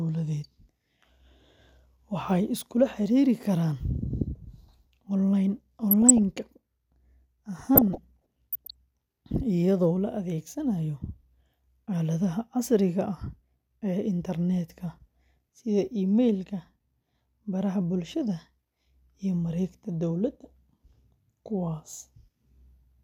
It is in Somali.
dowladeed waxay iskula xiriiri karaan online-ka ahaan iyadoo la adeegsanayo aaladaha casriga ah ee internetka sida email-ka, baraha bulshada, iyo mareegaha dowladda, kuwaas